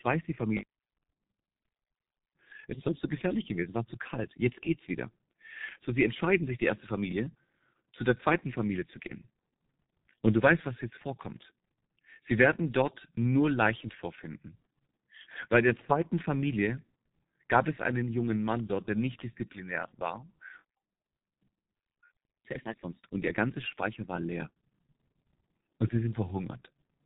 weiß die Familie, es ist sonst zu gefährlich gewesen, war zu kalt. Jetzt geht's wieder. So, sie entscheiden sich, die erste Familie, zu der zweiten Familie zu gehen. Und du weißt, was jetzt vorkommt. Sie werden dort nur Leichen vorfinden. Weil der zweiten Familie gab es einen jungen Mann dort, der nicht disziplinär war. als sonst. Und ihr ganzes Speicher war leer. Und sie sind verhungert.